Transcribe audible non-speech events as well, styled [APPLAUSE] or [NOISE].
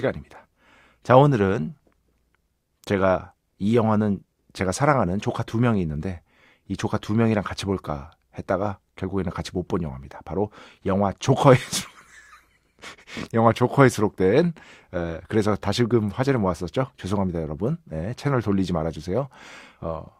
시간입니다. 자 오늘은 제가 이 영화는 제가 사랑하는 조카 두 명이 있는데 이 조카 두 명이랑 같이 볼까 했다가 결국에는 같이 못 본 영화입니다. 바로 영화 조커의 [LAUGHS] 영화 조커에 수록된 에, 그래서 다시금 화제를 모았었죠. 죄송합니다 여러분. 네, 채널 돌리지 말아주세요. 어,